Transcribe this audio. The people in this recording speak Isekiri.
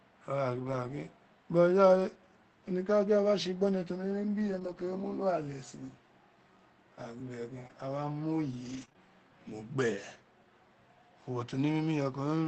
gba gha gin boja we niko a gin awa tse gboné te wmi gbe iyemen kọ we mu lu ale a mu oye gbe. o ka gin